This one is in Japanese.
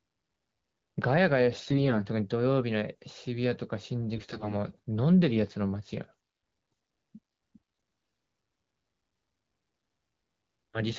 ガヤガヤしすぎやん。特に土曜日の渋谷とか新宿とかも飲んでるやつの街やん。まあ、理